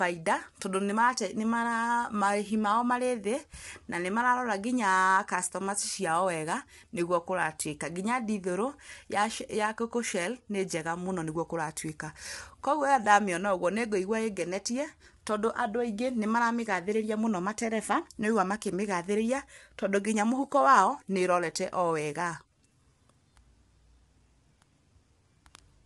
bainda, tondũ marĩhi mao marĩ thĩ na nĩ mararora nginya customers ciao wega nĩguo kũratuĩka. Nginya ndithũrũ ya gũkũ Shell nĩ njega mũno, nĩguo kũratuĩka. Koguo rĩrĩa ndamĩona ũguo, nĩ ngũigwa ĩngenetie, tondũ andũ aingĩ nĩ maramĩgathĩrĩria mũno matereba, nĩ ũraigua makĩmĩgathĩrĩria. Tondũ nginya mũhuko wao nĩ ĩrorete o wega.